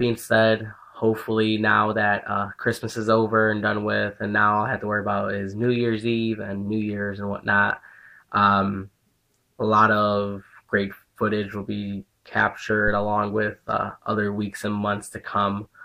being said, hopefully now that uh, Christmas is over and done with, and now all I have to worry about is New Year's Eve and New Year's and whatnot. Um, a lot of great footage will be captured along with uh, other weeks and months to come.